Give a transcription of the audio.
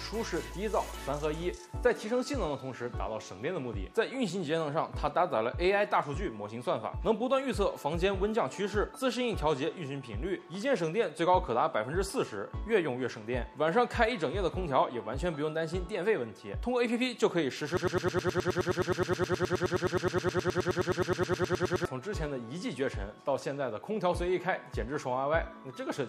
舒适、低噪三合一，在提升性能的同时达到省电的目的。在运行节能上，它搭载了 AI 大数据模型算法，能不断预测房间温降趋势，自适应调节运行频率。一键省电，最高可达百分之四十，越用越省电。晚上开一整夜的空调，也完全不用担心电费问题。通过 A P P 就可以实时从之前的一骑绝尘到现在的空调随意开，简直爽歪歪。那这个设